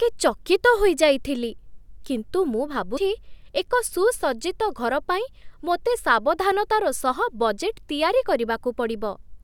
ଚକିତ ହୋଇଯାଇଥିଲି, କିନ୍ତୁ ମୁଁ ଭାବୁଛି ଏକ ସୁସଜ୍ଜିତ ଘର ପାଇଁ ମୋତେ ସାବଧାନତାର ସହ ବଜେଟ୍ ତିଆରି କରିବାକୁ ପଡ଼ିବ।